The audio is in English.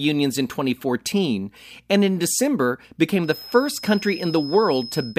unions in 2014 and in December became the first country in the world to